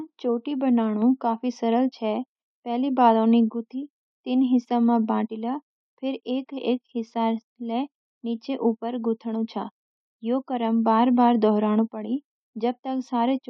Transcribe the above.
चोटी बनाणु काफी सरल छै। पैलि बालों नी गुथि तिन हिस्सों म बांटि लां, फेरि एक-एक हिस्सा ल कै नीचे-ऊपर गुथणु छ। यो क्रम बार-बार दोहरौणु पड़ी, जब तक सारी